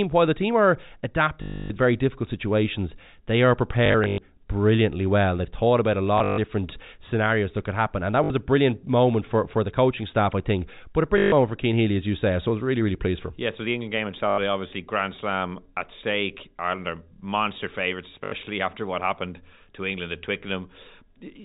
while the team are adapting very difficult situations, they are preparing brilliantly well. They've thought about a lot of different scenarios that could happen. And that was a brilliant moment for, for the coaching staff, I think, but a brilliant moment for Cian Healy, as you say. So I was really, really pleased for him. Yeah, so the England game on Saturday, obviously, Grand Slam at stake. Ireland are monster favourites, especially after what happened to England at Twickenham you